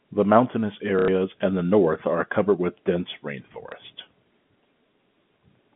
The mountainous areas and the north are covered with dense rainforest.